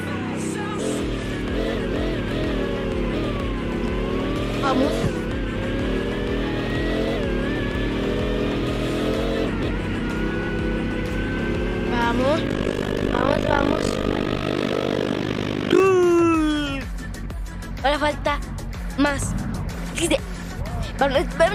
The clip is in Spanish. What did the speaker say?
vamos, vamos, vamos. Ahora falta más. vámonos,